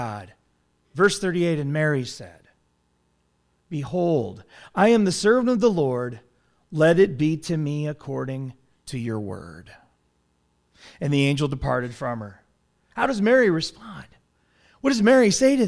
God. Verse 38 And Mary said, Behold, I am the servant of the Lord, let it be to me according to your word. And the angel departed from her. How does Mary respond? What does Mary say to